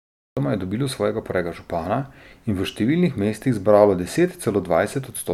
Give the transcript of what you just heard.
dvema letoma, je dobilo svojega prvega župana in v številnih mestih zbralo deset, celo dvajset